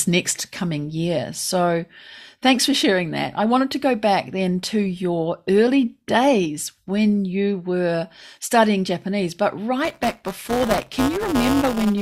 next coming year. So, Thanks for sharing that. I wanted to go back then to your early days when you were studying Japanese, but right back before that, can you remember when you